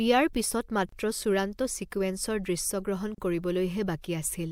বিয়াৰ পিছত মাত্ৰ চূড়ান্ত ছিকুৱেন্সৰ দৃশ্যগ্ৰহণ কৰিবলৈহে বাকী আছিল।